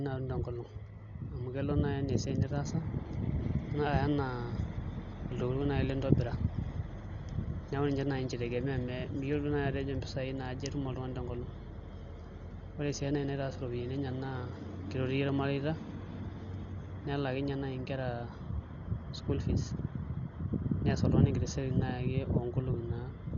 naaitum te nkolong amu kelo naaji enaa esiaai nitaasa neya anaa ntokitin naaii litobira, neeku ninche naaji ninye itemea mijo naaji ajo aja pisaai natum te nkolong, ore sii eneitaas iropiyani enye naa kitotir irmareita nelakinye naaji inkera school fees nees naaji oltungani ekiti siaai oo nkolong'i naaji